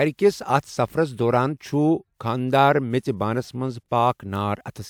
کِس اَتھ سفرَس دوران چھُ خانٛدار میٚژِ بانَس منٛز پاک نار اَتھس